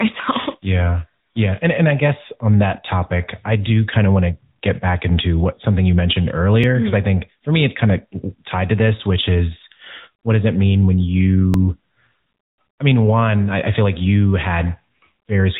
myself yeah yeah. And, and I guess on that topic, I do kind of want to get back into what something you mentioned earlier, because mm-hmm. I think for me, it's kind of tied to this, which is what does it mean when you, I mean, one, I, I feel like you had various